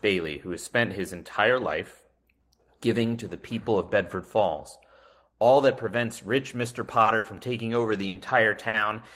Bailey, who has spent his entire life giving to the people of Bedford Falls. All that prevents rich Mr. Potter from taking over the entire town